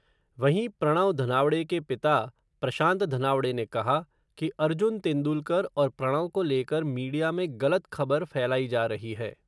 वहीं प्रणव धनावडे के पिता, प्रशांत धनावडे ने कहा, कि अर्जुन तेंदुलकर और प्रणव को लेकर मीडिया में ग़लत ख़बर फैलाई जा रही है.